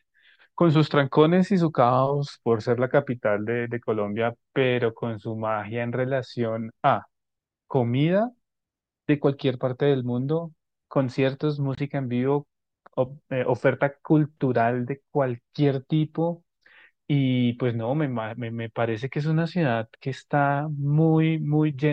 con sus trancones y su caos por ser la capital de, de Colombia, pero con su magia en relación a comida de cualquier parte del mundo, conciertos, música en vivo, o- eh, oferta cultural de cualquier tipo. Y pues no, me, ma- me, me parece que es una ciudad que está muy, muy llena